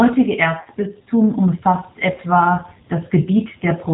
heutige Erzbistum umfasst etwa das Gebiet der